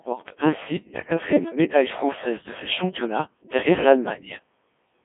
remporte ainsi la quatrième médaille française de ces championnats, derrière l'Allemagne.